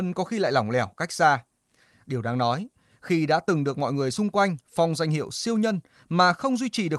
có khi lại lỏng lẻo cách xa. Điều đáng nói, khi đã từng được mọi người xung quanh phong danh hiệu siêu nhân mà không duy trì được